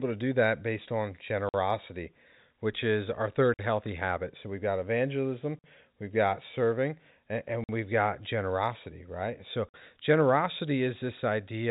to do that based on generosity, which is our third healthy habit. So we've got evangelism, we've got serving, and, and we've got generosity, right? So generosity is this idea